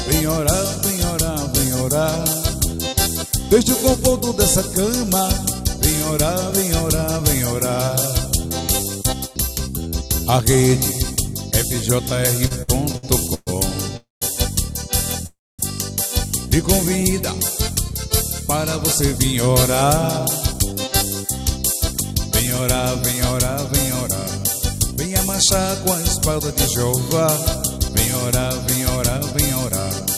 Vem orar, vem orar, vem orar Desde o conforto dessa cama Vem orar, vem orar, vem orar A rede fjr.com Me convida para você vir orar Vem orar, vem orar, vem orar Venha marchar com a espada de Jeová Vem orar, vem orar, vem orar